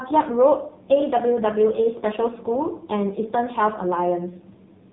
Akyab Road A W W A Special School and Eastern Health Alliance